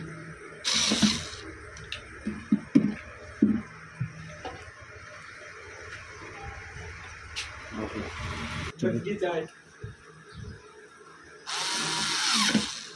ये